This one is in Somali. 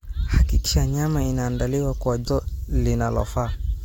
Hakikisha nyama inaandaliwa kwa joto linalofaa.